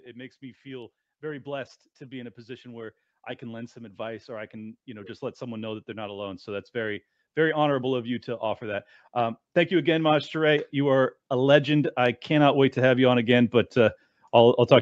it makes me feel very blessed to be in a position where I can lend some advice or I can you know just let someone know that they're not alone. So that's very very honorable of you to offer that. Um, thank you again, Maj Toure. You are a legend. I cannot wait to have you on again, but. Uh, I'll, I'll talk to you soon,